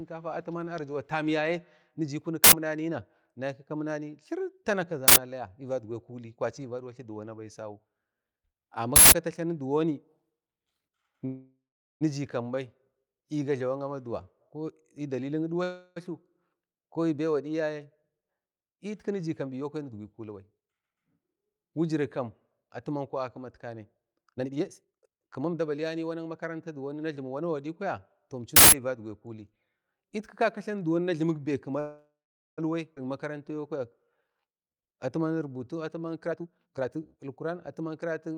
shinkafa atuman Arjuwa tamman yaye niji kunu kaminanna naiku kuni kamina tlirta kazama taya ni vadgwe kulikwachi ni vadwatlu dk wana bai sawu amma kaka ta tlani duwoni niji kambai ni gajlawak amaduwa ko ə dalilik idwatl kobweu gad yaye nitku niji kam biyokwa nidgwi kulubai wujir kam atiyau akimatkanai nanu biye kima əmda baliya wanak makaranta na jlimu kwaya inkinauyi ni vadgwe kuli, niyin kau kaka tlanu za na jlimikwujirik kam bikwa makaranta bikwa karatu Alkuran or